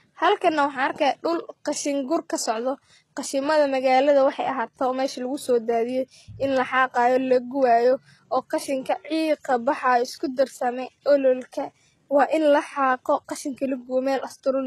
Halkan na waxaan arkaya dul qashin gur kasocodo qashimadha magaalada waxey ahaato ba mesha lgusoodadhiye in laxaaqayo lagubaayo oo qashinka ciig kabaxayo iskudarsame ololka waa in laxaago qashinka lagube meel asturan